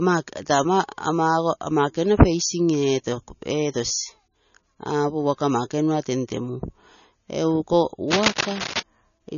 ama ekenua basing etokui, apo work ama ekenua temtemu. Egu iko woka